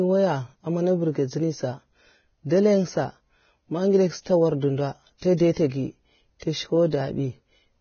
nwoya èhmana mbirganjunya sa dèlèhisa, man ngidè kyèk sa ntè nwardo ndo ta dèyta gèy ntè shkèw auda bi